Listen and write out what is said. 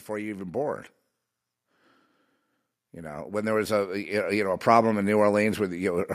before you even born. You know, when there was a you know a problem in New Orleans with you know,